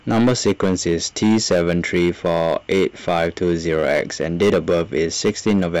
Number Sequence is T seven three four eight five two zero X and date of birth is sixteen